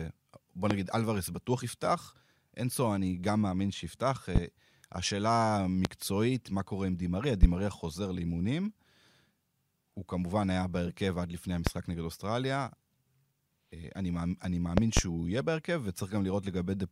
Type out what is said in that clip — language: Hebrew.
בוא נגיד, אלוורז בטוח יפתח, אינסו אני גם מאמין שיפתח. אה, השאלה המקצועית, מה קורה עם דימריה? דימריה חוזר לאימונים. הוא כמובן היה בהרכב עד לפני המשחק נגד אוסטרליה. אה, אני, אני מאמין שהוא יהיה בהרכב, וצריך גם לראות לגבי דה